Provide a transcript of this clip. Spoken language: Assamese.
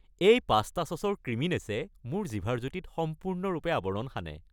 এই পাস্তা চচৰ ক্ৰিমিনেছে মোৰ জিভাৰ জুতিত সম্পূৰ্ণৰূপে আৱৰণ সানে।